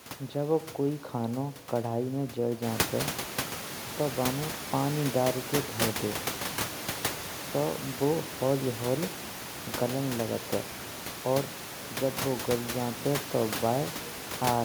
जब कोई खानों कढ़ाई में जार जातुने, तो बामे पानी डाल के ढार दयो तो बुल होल होल गलन लागतुए, और जब बुल गल जातुये, तो बाई